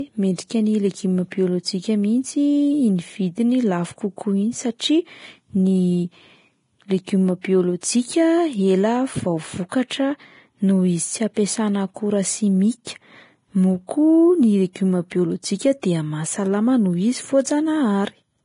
mendrika ny legioma biôlôjika mihitsy iny vidiny lafo kokoa iny satria ny legioma biôlôjika ela vao vokatra noho izy tsy ampiasana akora simika, moa koa ny legioma biôlôjika dia mahasalama noho izy voajanahary.